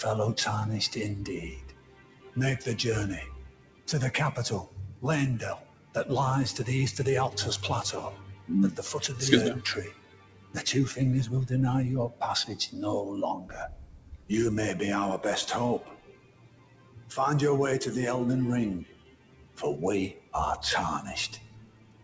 fellow tarnished indeed. Make the journey to the capital, Leyndell, that lies to the east of the Altus Plateau. Mm. At the foot of the Erdtree, the Two Fingers will deny your passage no longer. You may be our best hope. Find your way to the Elden Ring, for we are tarnished,